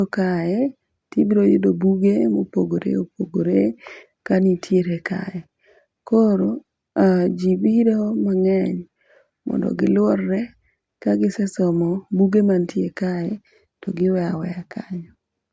kae tibiro yudo buge mopogore opogore kanitiere kae koro ji biro mang'eny mondo giluore ka gise somo buge mantie kae to giweyo aweya kae